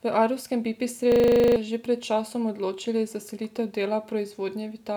V ajdovskem Pipistrelu se že pred časom odločili za selitev dela proizvodnje v